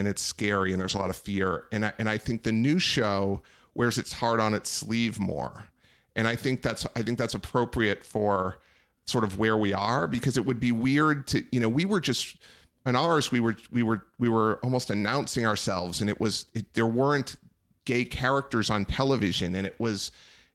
it's scary and there's a lot of fear. And I, and I think the new show wears its heart on its sleeve more. And I think that's I think that's appropriate for sort of where we are because it would be weird to you know we were just in ours we were we were we were almost announcing ourselves and it was it, there weren't gay characters on television and it was